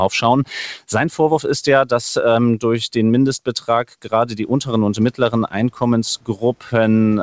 schauen. Sein Vorwurf ist ja, dass ähm, durch den Mindestbetrag gerade die unteren und mittleren Einkommensgruppen